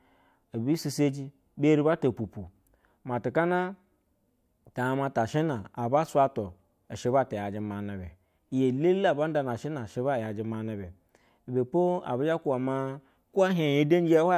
ebi siseji bi eri bat pupu, matu kana tane ta ashina aba bwatu ishe aba t yaje na be, iyi lele abuna na shima she aba yejɛ manabe ibepo abu leuba ma ko ehie yen denje ya hulai